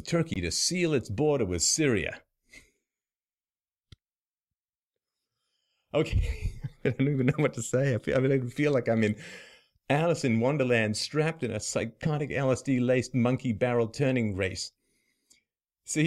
Turkey to seal its border with Syria. okay. I don't even know what to say. I feel, I, mean, I feel like I'm in Alice in Wonderland strapped in a psychotic LSD laced monkey barrel turning race. See, he